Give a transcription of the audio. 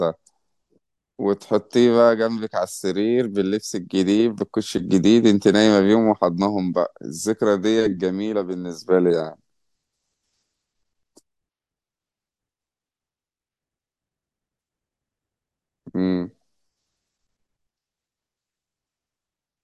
ده وتحطيه بقى جنبك على السرير باللبس الجديد بالكوش الجديد انت نايمة بيهم وحضنهم بقى الذكرى دي الجميلة بالنسبة لي يعني امم